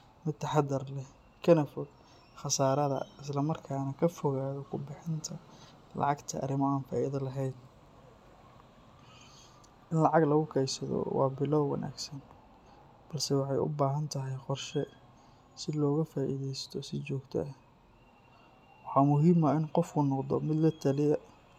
mid taxadar leh, kana fog khasaarada, isla markaana ka fogaado ku bixinta lacagta arrimo aan faa’iido lahayn. In lacag lagu kaydsado waa bilow wanaagsan, balse waxay u baahan tahay qorshe si looga faa’iideysto si joogto ah. Waxaa muhiim ah in qofku noqdo